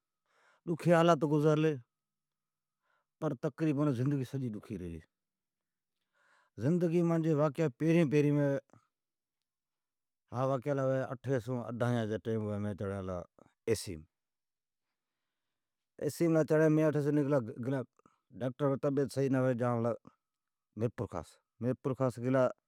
ڈکھی گزارلی۔ زندگیم پیرین ھاواقعا لا ھوی اٹھی سو مین گلا بسیم چڑلا ایسیم، طبیت صحیح نا ھوی جان پلا ڈاکٹران ڈیکھاڑون۔ مین